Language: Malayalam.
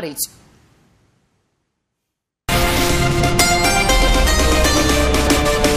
അറിയിച്ചു